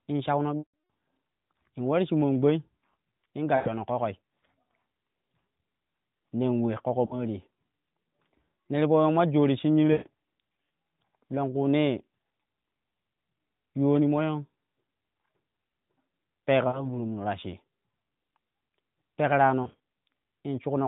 in shauno in ular shik man in gashono ƙoƙoi nen ule ƙoƙo maari ne ti po yuuma joori shin yi longkuunee yuwani mo peeka vuruumno ta shii pekra no in shukno